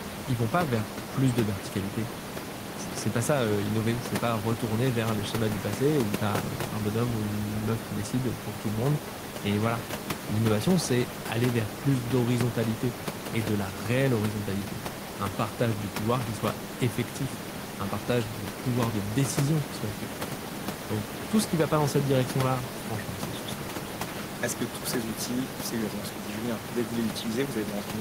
ils vont pas vers plus de verticalité. C'est pas ça euh, innover, c'est pas retourner vers les schémas du passé où tu as euh, un bonhomme ou une meuf qui décide pour tout le monde et voilà. L'innovation c'est aller vers plus d'horizontalité et de la réelle horizontalité, un partage du pouvoir qui soit effectif, un partage du pouvoir de décision qui soit effectif. Donc tout ce qui va pas dans cette direction-là, franchement, c'est suspect. Parce que tous ces outils, c'est exactement ce que dit Julien. Dès que vous les utilisez, vous allez vous rendre compte